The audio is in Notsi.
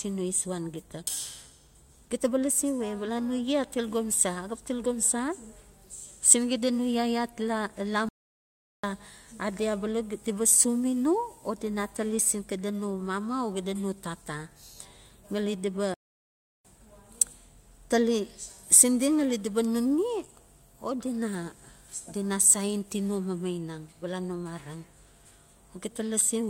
no isuan gita gita ba lasi we bala no ye a til gomsa axap till goms-axap til gomsa sin xide no yaya lamua xa adi abala di ba sumi no a dina tali sin xida no mama o xida no tata ngali di ba tali sin di o diba nunxi o dina saye tuno mamainang ba sayen tino mamainang bala no mareng gita lasi